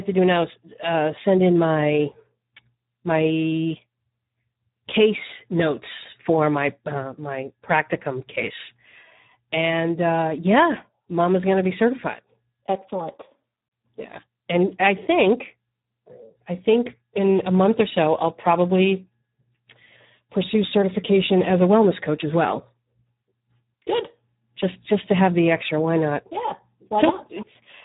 to do now is uh, send in my my case notes for my uh, my practicum case, and uh, yeah, Mama's going to be certified. Excellent. Yeah, and I think I think in a month or so I'll probably pursue certification as a wellness coach as well. Good. Just just to have the extra, why not? Yeah. Why so not? It's